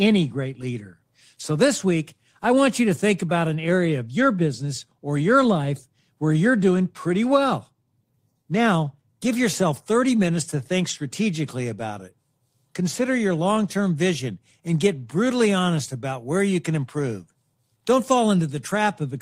any great leader. So, this week, I want you to think about an area of your business or your life where you're doing pretty well. Now, Give yourself 30 minutes to think strategically about it. Consider your long term vision and get brutally honest about where you can improve. Don't fall into the trap of